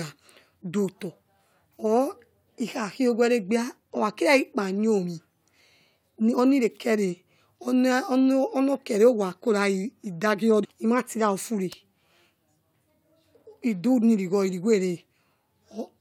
duotor or ikhakhogwe elegbiah or okhakila ikpo nyomi onile kele onokore okhohu khakola idagiolo imahti ra fufule iduni ihikho ilikho